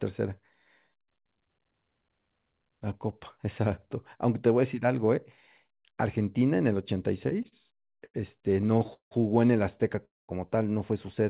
tercera. La Copa, exacto. Aunque te voy a decir algo, ¿eh? Argentina en el 86, este, no jugó en el Azteca como tal, no fue su sede.